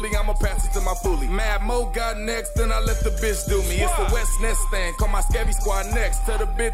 I'm a pastor to my foolie. Mad Mo got next, then I let the bitch do me. It's the West Nest thing, call my scabby squad next. Tell the bitch